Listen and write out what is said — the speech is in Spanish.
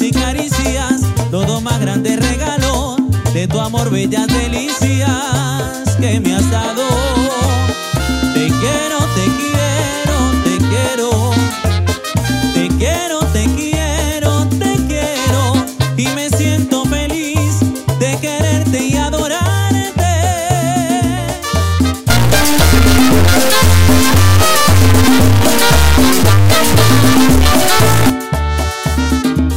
y caricias, todo más grande regalo de tu amor, bellas delicias que me has dado. Te quiero.